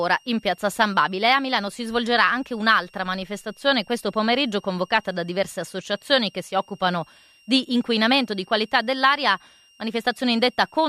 ora in piazza San Babile. A Milano si svolgerà anche un'altra manifestazione questo pomeriggio convocata da diverse associazioni che si occupano di inquinamento, di qualità dell'aria manifestazione indetta